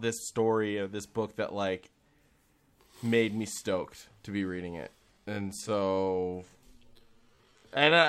this story or this book that like made me stoked to be reading it. And so, and